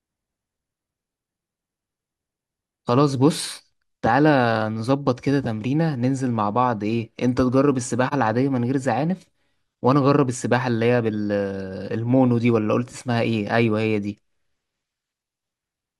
خلاص بص تعالى نظبط كده تمرينة ننزل مع بعض ايه انت تجرب السباحة العادية من غير زعانف وانا اجرب السباحه اللي هي بالمونو دي ولا قلت اسمها ايه ايوه هي دي